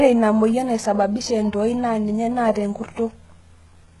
inamoyian naisababisha entoi naa ninye naata enkurto.